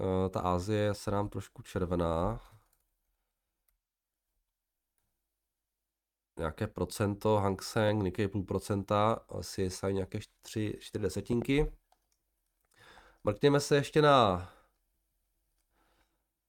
Ta Asie se nám trošku červená, nějaké procento, Hang Seng, Nikkei půl procenta, CSI nějaké 3, 4 desetinky. Mrkněme se ještě na